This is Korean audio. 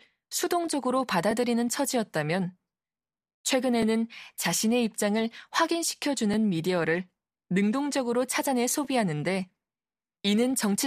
수동적으로 받아들이는 처지였다면, 최근에는 자신의 입장을 확인시켜주는 미디어를 능동적으로 찾아내 소비하는데 이는 정치적